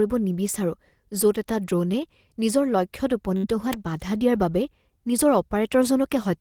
কৰিব নিবিচাৰোঁ য'ত এটা ড্ৰ'নে নিজৰ লক্ষ্যত উপনীত হোৱাত বাধা দিয়াৰ বাবে নিজৰ অপাৰেটৰজনকে